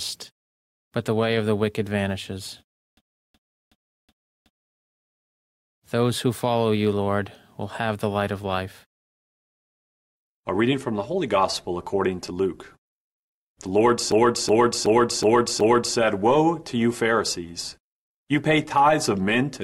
but the way of the wicked vanishes. Those who follow you, Lord, will have the light of life. A reading from the Holy Gospel according to Luke. The Lord said, Woe to you, Pharisees! You pay tithes of mint